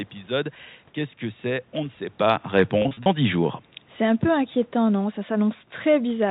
l'épisode. Qu'est-ce que c'est On ne sait pas. Réponse dans 10 jours. C'est un peu inquiétant, non Ça s'annonce très bizarre,